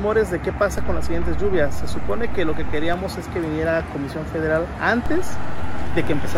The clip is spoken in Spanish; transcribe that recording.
temor es de qué pasa con las siguientes lluvias. Se supone que lo que queríamos es que viniera Comisión Federal antes de que empezaran